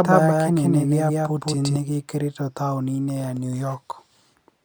Gĩtambaya kĩnene gĩa Putin nĩgĩkĩrĩtwo tauni-inĩ ya Newyork.